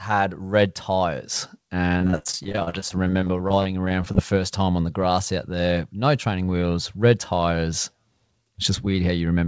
had red tires, and that's yeah. I just remember riding around for the first time on the grass out there, no training wheels, red tires. It's just weird how you remember